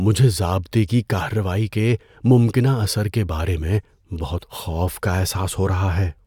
مجھے ضابطے کی کارروائی کے ممکنہ اثر کے بارے میں بہت خوف کا احساس ہو رہا ہے۔